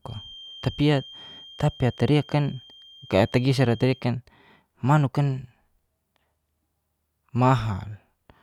a, tapia tapi atariakan kaya ata geser a atariakan manukan mahal,